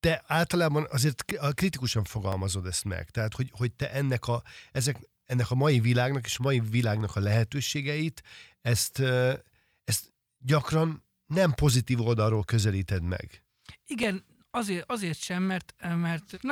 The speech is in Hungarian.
te általában azért kritikusan fogalmazod ezt meg, tehát hogy, hogy te ennek a, ezek, ennek a mai világnak és a mai világnak a lehetőségeit, ezt, ezt gyakran nem pozitív oldalról közelíted meg. Igen, azért, azért sem, mert, mert